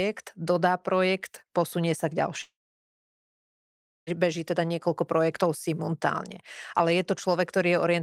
dodá projekt, posunie sa k ďalšiemu beží teda niekoľko projektov simultálne. Ale je to človek, ktorý je